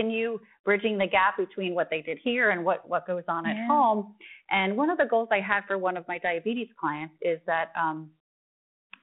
continue bridging the gap between what they did here and what what goes on yeah. at home. And one of the goals I had for one of my diabetes clients is that um,